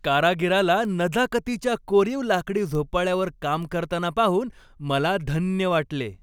कारागिराला नजाकतीच्या कोरीव लाकडी झोपाळ्यावर काम करताना पाहून मला धन्य वाटले.